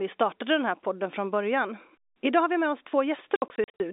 vi startade den här podden från början. Idag har vi med oss två gäster också i studion.